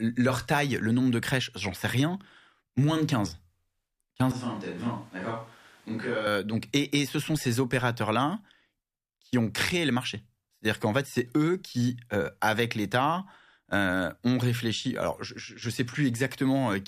taille, le nombre de crèches, j'en sais rien. Moins de 15, 15, 20 peut-être, 20, d'accord Donc donc et, et ce sont ces opérateurs là qui ont créé le marché. C'est-à-dire qu'en fait, c'est eux qui, euh, avec l'État, euh, ont réfléchi. Alors, je ne sais plus exactement euh,